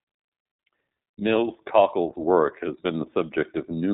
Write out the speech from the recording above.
Mills-Cockell's work has been the subject of numerous